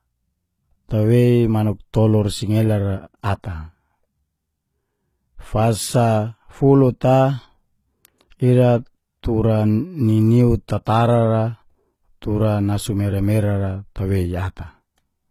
tawei manuk tolu singelar a ata. Fasa fulut a, ira tura niniut tatara ra tura nasu mera-mera ra tawei ata.